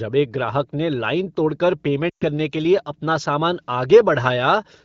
जब एक ग्राहक ने लाइन तोड़कर पेमेंट करने के लिए अपना सामान आगे बढ़ाया,